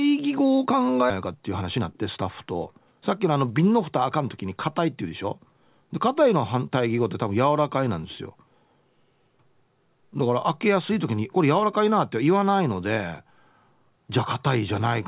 義語を考ないかっていう話になってスタッフとさっきのあの瓶の蓋開かん時に「硬い」って言うでしょで硬いの対義語って多分柔らかいなんですよだから開けやすい時に「これ柔らかいな」って言わないので「じゃあ硬いじゃない